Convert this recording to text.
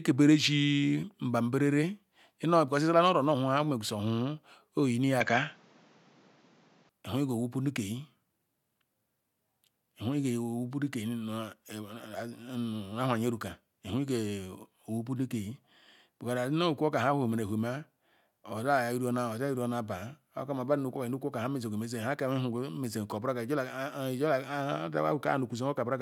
berele inozosi izila noh oro oneh eyini akah tu njor awah nyeruka owupuri keh wanazi neh ku okah nhe wehmaru ehue oza ira nza iro nza ito nah bah okanu ohe megazi emega ijor eike ham